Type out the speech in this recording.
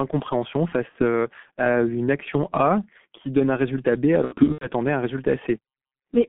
incompréhension face euh, à une action A qui donne un résultat B alors que eux attendaient un résultat C. Mais